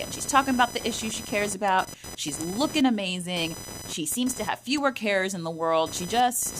again. She's talking about the issues she cares about. She's looking amazing. She seems to have fewer cares in the world. She just,